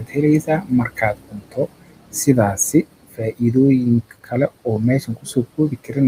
heleysaa markaad cunto ,sidaasi faaidooyin kale oo meeshan kusoo koobi karin